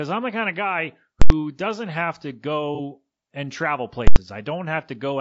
I'm the kind of guy who doesn't have to go and travel places. I don't have to go